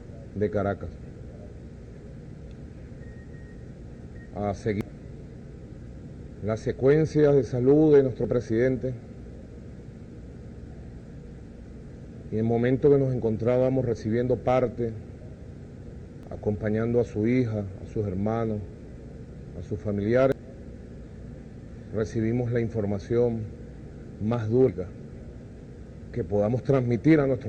de Caracas a seguir las secuencias de salud de nuestro presidente. Y en el momento que nos encontrábamos recibiendo parte, acompañando a su hija, a sus hermanos, a sus familiares, recibimos la información más dura trágica que podamos transmitir a nuestro